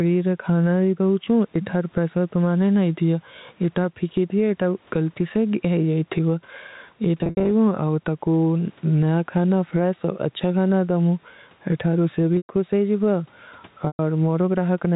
ଫ୍ରୀର ଖାନା ଦିଗାଊଚୂ, ଇଥାର ପୈସା ତୁମାନେ ନହୀଂ ଦିଯା, ଇଥା ଫିକୀ ଦିଯା, ଇଥା ଗଲ୍ତୀ ସେ ଗିଯା ଜାଈତୀ ବା। ଇଥା କହୀ ବହୁତ, ଅଵତକୋ ନଯା ଖାନା, ଫ୍ରେସ ଔର ଅଚ୍ଛା ଖାନା ଦମୋ, ଇଥାର ଉସେ ଭୀ ଖୁସେଜୀ ବା, ଔର ମୋରୋ ଗ୍ରହାକ